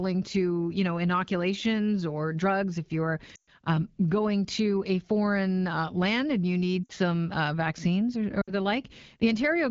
to, you know, inoculations or drugs, if you're um, going to a foreign uh, land and you need some uh, vaccines or, or, the like. The Ontario